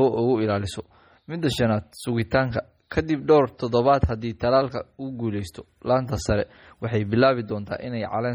ogailaliso .Mida shanad sugitanka kadib dhor isbuc hadi uu talalka guleysto lanta sare waxey bilawi donta iney calen